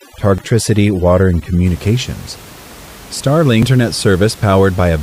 targeting electricity, water, and communications. Starlink, internet service powered by a